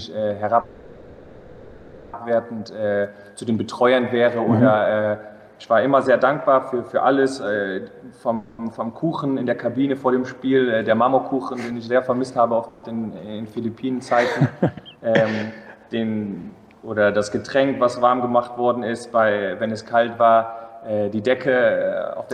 ich äh, herabwertend äh, zu den Betreuern wäre mhm. oder äh, ich war immer sehr dankbar für, für alles, äh, vom, vom Kuchen in der Kabine vor dem Spiel, der Marmorkuchen, den ich sehr vermisst habe auf den in Philippinen-Zeiten, ähm, den, oder das Getränk, was warm gemacht worden ist, bei, wenn es kalt war, die Decke auf der